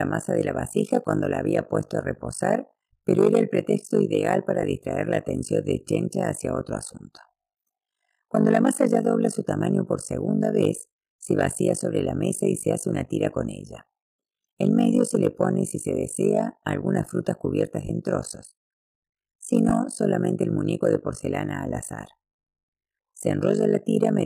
la masa de la vasija cuando la había puesto a reposar, pero era el pretexto ideal para distraer la atención de Chencha hacia otro asunto. Cuando la masa ya dobla su tamaño por segunda vez, se vacía sobre la mesa y se hace una tira con ella. En medio se le pone, si se desea, algunas frutas cubiertas en trozos, si no, solamente el muñeco de porcelana al azar. Se enrolla la tira